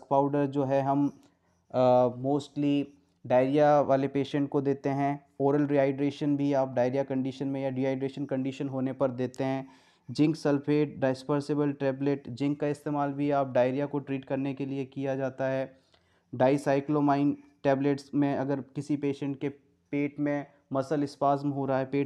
powder जो है हम मोस्टली डायरिया वाले पेशेंट को देते हैं ओरल डिहाइड्रेशन भी आप डायरिया कंडीशन में या डिहाइड्रेशन कंडीशन होने पर देते हैं zinc sulphate dispersible tablet zinc का इस्तेमाल भी आप डायरिया को ट्रीट करने के लिए किया जाता है डाइसाइक्लोमाइन टैबलेट्स में अगर किसी पेशेंट के पेट में मसल स्पाज्म हो रहा है पेट